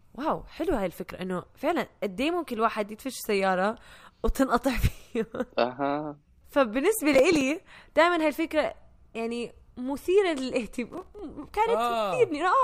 واو حلو هاي الفكرة إنه فعلا قد إيه ممكن الواحد يدفش سيارة وتنقطع فيه أها فبالنسبة لإلي دائما هاي الفكرة يعني مثيره للاهتمام كانت تثيرني اه